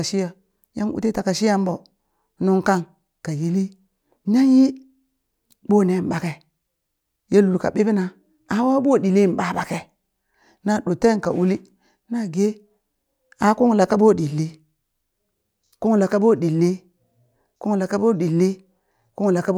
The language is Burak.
shiya, yan u ti taka shiyan ɓo nung kang ka yili nan yi ɓo nen ɓake ye lul ka ɓiɓina awa ɓo ɗilin ɓaɓake? na ɗotten ka uli na ge a kung la kaɓo ɗilli kung la kaɓo dilli kung la kaɓo ɗilli kung la kaɓo